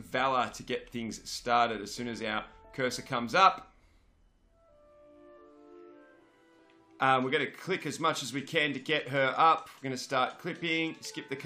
Vella to get things started as soon as our cursor comes up. Um, we're going to click as much as we can to get her up. We're going to start clipping, skip the